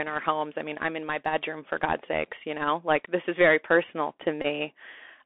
in our homes. I mean, I'm in my bedroom for God's sakes, you know, like this is very personal to me.